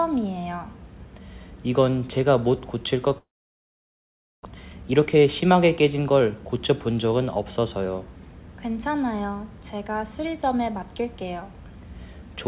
처음이에요. 이건 제가 못 고칠 것 이렇게 심하게 깨진 걸 고쳐 본 적은 없어서요. 괜찮아요. 제가 수리점에 맡길게요.